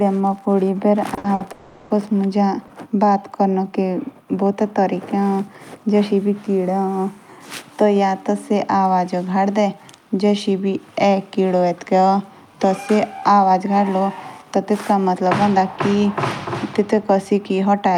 मोकोडे बेर अप्स मुझसे बात करो के। बहुते तारिके अलग अलग ए। तो फिर से आवाज गड़ दे। टी जो से आवाज गडलो टी टेस्का मतलब ए। की जे टेसिक टाइड अताई